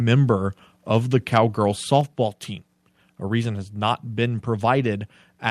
member of the Cowgirls softball team. A reason has not been provided